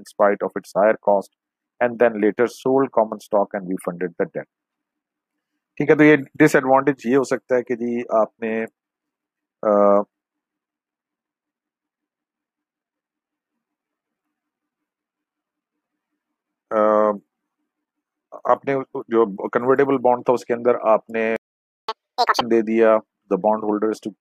spite of its higher cost and then later sold common stock and refunded the debt. ठीक है तो ये disadvantage ये हो सकता है कि जी आपने आपने जो कन्वर्टेबल बॉन्ड था उसके अंदर आपने एक ऑप्शन दे दिया द बॉन्ड होल्डर टू